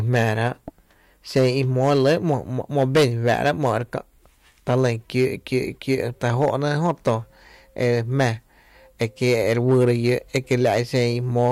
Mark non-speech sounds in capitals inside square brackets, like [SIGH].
jmⱥⱥ rá’, xen i jmóo e le lɇ ‘mó [HESITATION] ‘mo ben fⱥⱥ’rá’ e xin fⱥⱥ´’ rá’ ‘mo e re kä’, ta lý’ kiö’, kiö’, kiö’, ta jó’ ‘nɇ’ jó tö e jmⱥⱥ e kiéé’ e re wýyra llóo’ e kiela’ xen i jmóo